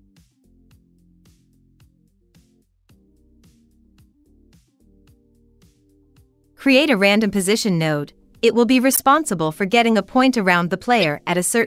Create a random position node. It will be responsible for getting a point around the player at a certain